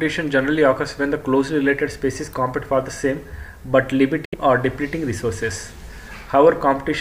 generally occurs when the close related species compete for the same but limiting और depleting resources however competition